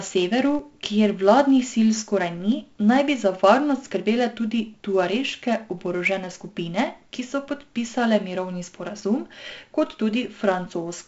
severu, kjer vladnih sil skoraj ni, naj bi za varnost skrbele tudi tuareške oborožene skupine, ki so podpisale mirovni sporazum, kot tudi francoski